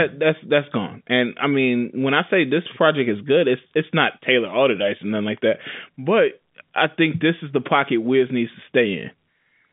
that that's that's gone. And I mean, when I say this project is good, it's it's not Taylor Allderdice and nothing like that. But I think this is the pocket Wiz needs to stay in.